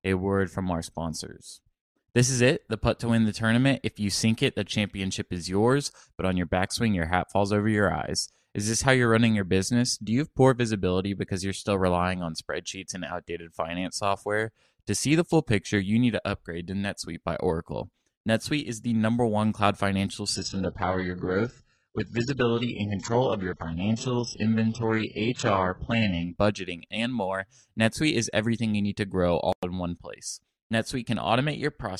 a word from our sponsors. This is it, the putt to win the tournament. If you sink it, the championship is yours, but on your backswing, your hat falls over your eyes. Is this how you're running your business? Do you have poor visibility because you're still relying on spreadsheets and outdated finance software? To see the full picture, you need to upgrade to NetSuite by Oracle. NetSuite is the number one cloud financial system to power your growth with visibility and control of your financials, inventory, HR, planning, budgeting, and more. NetSuite is everything you need to grow all in one place. NetSuite can automate your